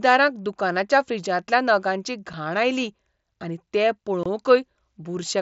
दुकानाच्या फ्रिजांतल्या नगांची घाण आयली आनी ते पळोवंकय बुरशे